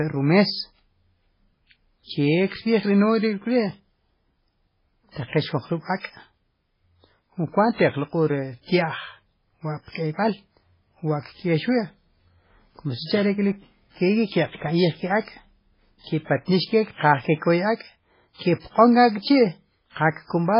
ru mees, che kirb'iij ri nooy ri'ruk'ri' xtaqiix jun jrub'ak' kum kwaat xtiq lq'ul ri tya'j, wa'pk'eyb'al wa'kk'yex wi' kum sicha' kek'ri'ki'q ka'yij ke ak' ke patnix ke'kqaaj ke kwooy ak' ke'pq'on ak'chi' kqaaj kkumb'aal